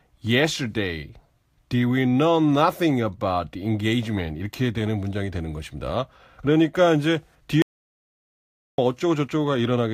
yesterday did we know nothing about the engagement 이렇게 되는 문장이 되는 것입니다. 그러니까 이제 뒤에는 뭐 어쩌고 저쩌고가 일어나게